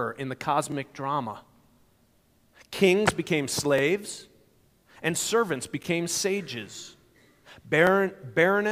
in the cosmic drama. Kings became slaves, and servants became sages. Barren, barrenness,